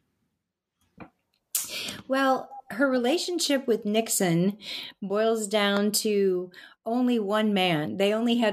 Well, her relationship with Nixon boils down to only one man. They only had